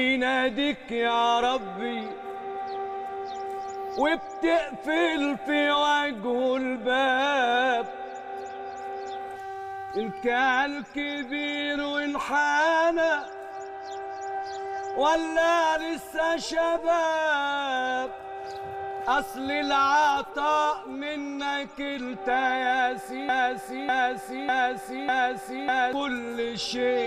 يناديك يا ربي وبتقفل في وجهه الباب الكال كبير وانحنى ولا لسه شباب اصل العطاء منك انت يا سيدي كل شيء